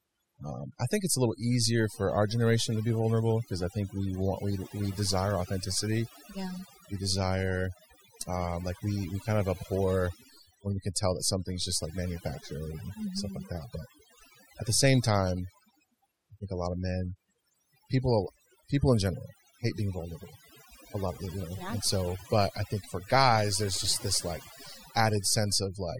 Um, I think it's a little easier for our generation to be vulnerable because I think we want we we desire authenticity. Yeah. We desire, um, like we we kind of abhor when we can tell that something's just like manufactured and mm-hmm. stuff like that. But at the same time, I think a lot of men people people in general hate being vulnerable a lot of you know yeah. and so but i think for guys there's just this like added sense of like